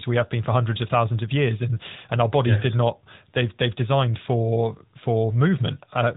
as we have been for hundreds of thousands of years and and our bodies yes. did not they've they've designed for for movement uh,